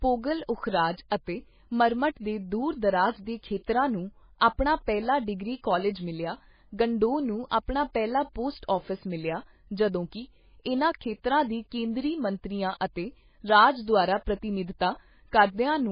ਪੋਘਲ ਉਖਰਾਜ ਅਤੇ ਮਰਮਟ ਦੇ ਦੂਰ ਦਰਾਜ ਦੇ ਖੇਤਰਾਂ ਨੂੰ ਆਪਣਾ ਪਹਿਲਾ ਡਿਗਰੀ ਕਾਲਜ ਮਿਲਿਆ, ਗੰਡੋਹ ਨੂੰ ਆਪਣਾ ਪਹਿਲਾ ਪੋਸਟ ਆਫ਼ਿਸ ਮਿਲਿਆ ਜਦੋਂਕੀ ਇਨ੍ਹਾਂ ਖੇਤਰਾਂ ਦੀ ਕੇਂਦਰੀ ਮੰਤਰੀਆਂ ਅਤੇ ਰਾਜ ਦੁਆਰਾ ਪ੍ਰਤੀਨਿਧਤਾ ਕਰਦੀਆਂ